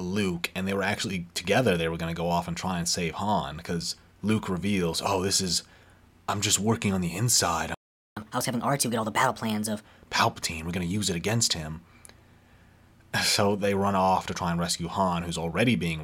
Luke, and they were actually together. They were going to go off and try and save Han because Luke reveals, "Oh, this is, I'm just working on the inside. I'm, I was having R2 get all the battle plans of Palpatine. We're going to use it against him." So they run off to try and rescue Han, who's already being